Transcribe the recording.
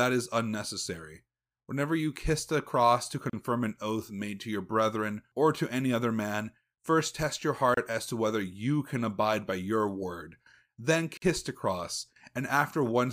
that is unnecessary. Whenever you kiss the cross to confirm an oath made to your brethren or to any other man, first test your heart as to whether you can abide by your word. Then kiss the cross, and after once